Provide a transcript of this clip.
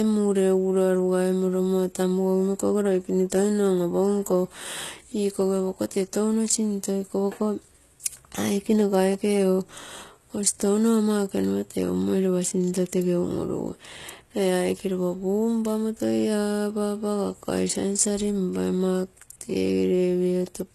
mureuguro arugaimoromo tamu gogime ikogo loikene toi nno on-opogim iko ikogepoka tee touno sinto, iko poko, aika nokaike, ego kosi touno ama ekunua teu nmoi lopa sinto tege un-una gui ee aike lopa punpamo toi apa apagakai sansa linpa maketegera